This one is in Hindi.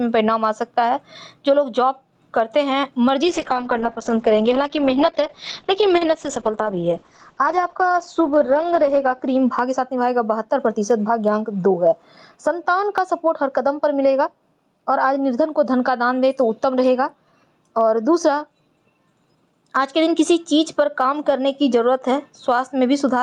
में परिणाम आ सकता है जो लोग जॉब करते हैं मर्ज़ी से काम करना पसंद करेंगे हालांकि मेहनत है लेकिन मेहनत से सफलता भी है आज आपका शुभ रंग रहेगा क्रीम भाग्य साथ निभाएगा बहत्तर प्रतिशत भाग्यांक दो है संतान का सपोर्ट हर कदम पर मिलेगा और आज निर्धन को धन का दान दे तो उत्तम रहेगा और दूसरा आज के दिन किसी चीज़ पर काम करने की ज़रूरत है स्वास्थ्य में भी सुधार